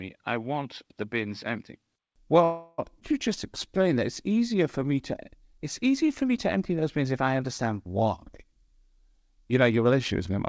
me, I want the bins empty. Well, could you just explain that? It's easier for me to it's easier for me to empty those bins if I understand why. You know, your relationship is not